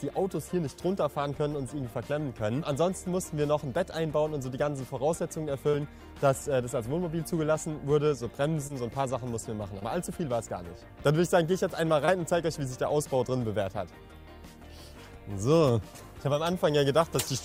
die Autos hier nicht drunter fahren können und sie irgendwie verklemmen können. Ansonsten mussten wir noch ein Bett einbauen und so die ganzen Voraussetzungen erfüllen, dass äh, das als Wohnmobil zugelassen wurde. So Bremsen, so ein paar Sachen mussten wir machen. Aber allzu viel war es gar nicht. Dann würde ich sagen, gehe ich jetzt einmal rein und zeige euch, wie sich der Ausbau drin bewährt hat. So, ich habe am Anfang ja gedacht, dass die